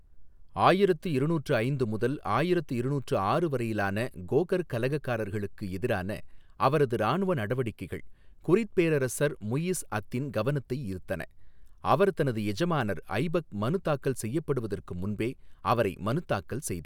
ஆயிரத்து இருநூற்று ஐந்து முதல் ஆயிரத்து இருநூற்று ஆறு வரையிலான கோகர் கலகக்காரர்களுக்கு எதிரான அவரது இராணுவ நடவடிக்கைகள் குரித் பேரரசர் முஇஸ் அத்தின் கவனத்தை ஈர்த்தன, அவர் தனது எஜமானர் ஐபக் மனு தாக்கல் செய்யப்படுவதற்கு முன்பே அவரை மனுதாக்கல்